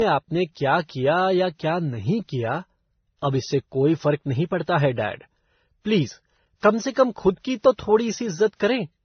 में आपने क्या किया या क्या नहीं किया, अब इससे कोई फर्क नहीं पड़ता है, डैड। प्लीज़ कम से कम खुद की तो थोड़ी सी इज़्ज़त करें!